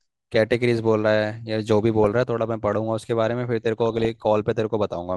categories बोल रहा है या जो भी बोल रहा है थोड़ा मैं पढ़ूंगा उसके बारे में फिर तेरे को अगले कॉल पे तेरे को बताऊंगा